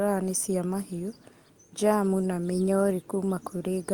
brani cia mahiũ, germu na mĩnyori kuma kũri